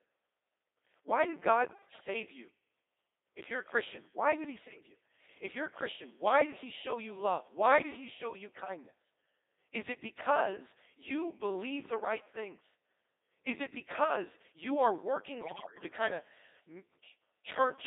Why did God save you? If you're a Christian, why did He save you? If you're a Christian, why did He show you love? Why did He show you kindness? Is it because you believe the right things? Is it because you are working hard to kind of